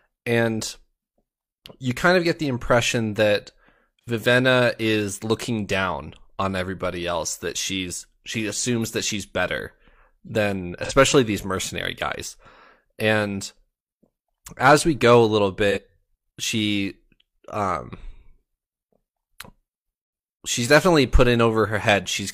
and you kind of get the impression that Vivenna is looking down on everybody else. That she's she assumes that she's better than especially these mercenary guys, and as we go a little bit, she um she's definitely put in over her head. She's